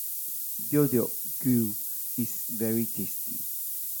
Deodeok Gui is very tasty